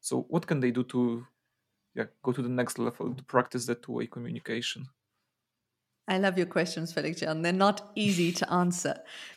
So what can they do to yeah, go to the next level to practice that two-way communication? I love your questions, Felix Jan. They're not easy to answer